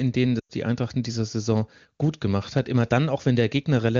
in denen das die Eintracht in dieser Saison gut gemacht hat. Immer dann, auch wenn der Gegner